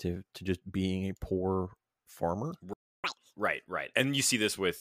to just being a poor farmer right Right, right. And you see this with